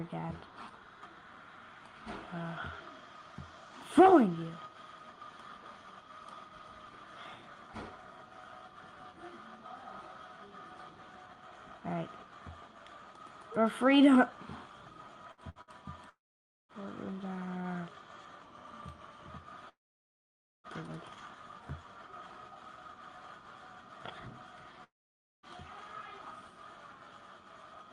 again. Uh, throwing you! Alright. We're free to... doing.